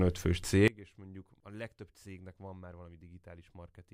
fős cég, és mondjuk a legtöbb cégnek van már valami digitális marketingje,